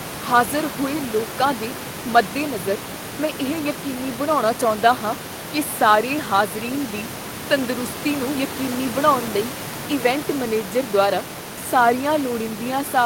ਹਾਜ਼ਰ ਹੋਏ ਲੋਕਾਂ ਦੇ ਮੱਦੇਨਜ਼ਰ, ਮੈਂ ਇਹ ਯਕੀਨੀ ਬਣਾਉਣਾ ਚਾਹੁੰਦਾ ਹਾਂ ਕੀ ਸਾਰੇ ਹਾਜ਼ਰੀਨ ਦੀ ਤੰਦਰੁਸਤੀ ਨੂੰ ਯਕੀਨੀ ਬਣਾਉਣ ਲਈ ਇਵੈਂਟ ਮੈਨੇਜਰ ਦੁਆਰਾ ਸਾਰੀਆਂ ਲੋੜੀਂਦੀਆਂ